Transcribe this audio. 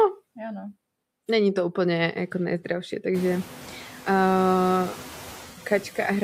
jo no. Není to úplně jako nejzdravší, takže uh, Kačka a